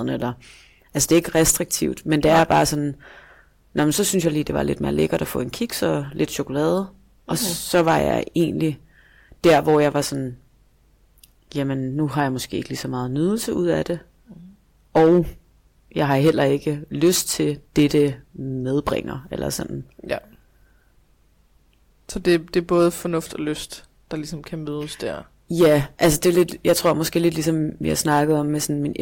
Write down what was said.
Ja. Eller, altså det er ikke restriktivt, men det er bare sådan, Nå, men så synes jeg lige, det var lidt mere lækkert at få en kiks og lidt chokolade. Okay. Og så var jeg egentlig der, hvor jeg var sådan, jamen nu har jeg måske ikke lige så meget nydelse ud af det. Mm. Og jeg har heller ikke lyst til det, det medbringer. Eller sådan. Ja. Så det, det er både fornuft og lyst, der ligesom kan mødes der? Ja, altså det er lidt, jeg tror måske lidt ligesom vi har snakket om med sådan min